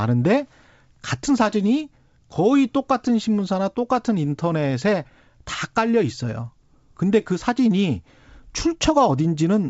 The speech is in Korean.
많은데 같은 사진이 거의 똑같은 신문사나 똑같은 인터넷에 다 깔려 있어요. 근데 그 사진이 출처가 어딘지는